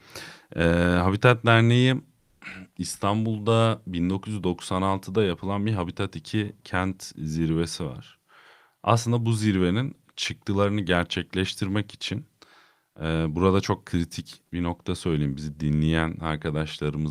E, Habitat Derneği İstanbul'da 1996'da yapılan bir Habitat 2 kent zirvesi var. Aslında bu zirvenin çıktılarını gerçekleştirmek için e, burada çok kritik bir nokta söyleyeyim bizi dinleyen arkadaşlarımız